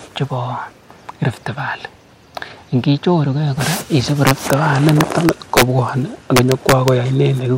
chubo Rift Valley ngichoruge kora isibu Rift Valley inito kobwone konyokwo agoi oinet